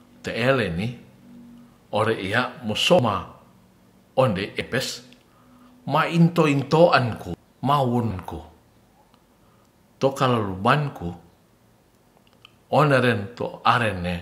te'e leni ore iya mosoma onde epes mainto intoanku mawononuanku tokalalumbanku oneren to arene